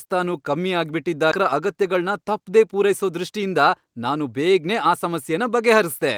ದಾಸ್ತಾನು ಕಮ್ಮಿ ಆಗ್ಬಿಟಿದ್ದಾಗ ಅಗತ್ಯಗಳ್ನ ತಪ್ದೇ ಪೂರೈಸೋ ದೃಷ್ಟಿಯಿಂದ ನಾನು ಬೇಗ್ನೆ ಆ ಸಮಸ್ಯೆನ ಬಗೆಹರ್ಸ್ದೆ.